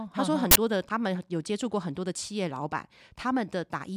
他说很多的，他们有接触过很多的企业老板，他们的打医